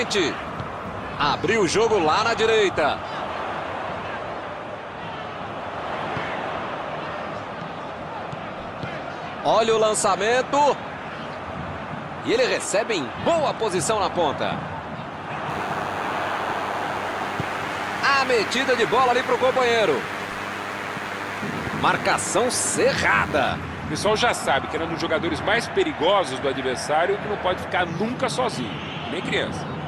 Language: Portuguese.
frente. Abriu o jogo lá na direita. Olha o lançamento. E ele recebe em boa posição na ponta. metida de bola ali para o companheiro. Marcação cerrada. O pessoal já sabe que era é um dos jogadores mais perigosos do adversário que não pode ficar nunca sozinho, nem criança.